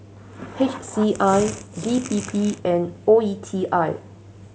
H C I D P P and O E T I